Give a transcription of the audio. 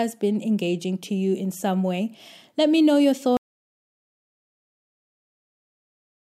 has been engaging to you in some way. Let me know your thoughts.